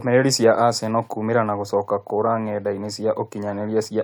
Ndũmĩrĩri cia Aseno kũũmĩra na gucoka kũũra ng'enda-inĩ cia ũkinyanĩria cia